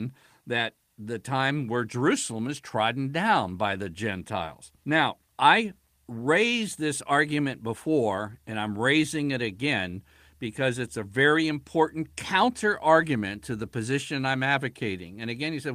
that the time where Jerusalem is trodden down by the Gentiles. Now, I raised this argument before, and I'm raising it again because it's a very important counter argument to the position I'm advocating. And again, you said,